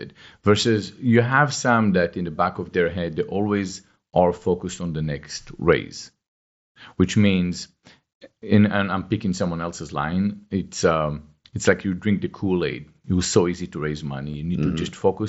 Versus you have some that in the back of their head they always are focused on the next raise, which means, in, and I'm picking someone else's line. It's um, it's like you drink the Kool Aid it was so easy to raise money. You need mm-hmm. to just focus